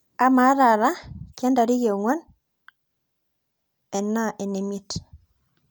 amaa taa kentariki ee iong; uan enaa ene imiate